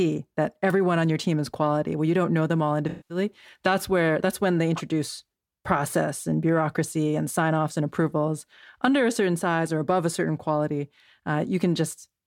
that everyone on your team is quality, where you don't know them all individually, that's where that's when they introduce process and bureaucracy and sign offs and approvals under a certain size or above a certain quality, uh, you can just